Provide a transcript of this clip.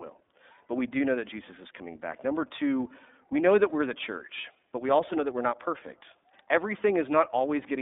will. But we do know that Jesus is coming back. Number two, we know that we're the church, but we also know that we're not perfect everything is not always getting